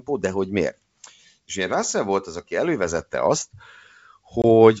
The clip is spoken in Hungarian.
de hogy miért. És ugye Russell volt az, aki elővezette azt, hogy,